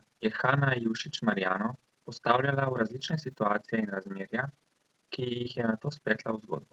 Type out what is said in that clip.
je Hana Jušić Marijano postavljala v različne situacije in razmerja, ki jih je nato spletla v zgodbo.